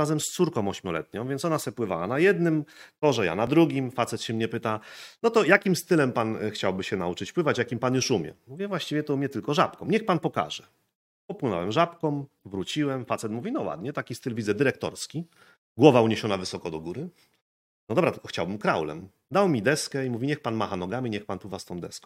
razem z córką ośmioletnią, więc ona se pływała na jednym torze, ja na drugim. Facet się mnie pyta, no to jakim stylem pan e, chciałby się nauczyć pływać, jakim pan już umie? Mówię, właściwie to umie tylko żabką. Niech pan pokaże. Popłynąłem żabką, wróciłem, facet mówi, no ładnie, taki styl widzę dyrektorski, głowa uniesiona wysoko do góry. No dobra, tylko chciałbym kraulem. Dał mi deskę i mówi, niech pan macha nogami, niech pan tuwa z tą deską.